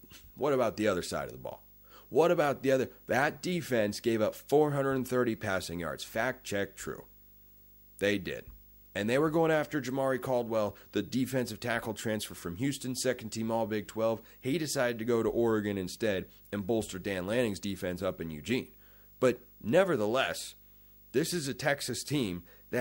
what about the other side of the ball? What about the other? That defense gave up 430 passing yards. Fact check true. They did. And they were going after Jamaree Caldwell, the defensive tackle transfer from Houston, second team All Big 12. He decided to go to Oregon instead and bolster Dan Lanning's defense up in Eugene. But nevertheless, this is a Texas team that